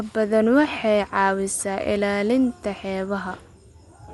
badda waxay caawisaa ilaalinta xeebaha.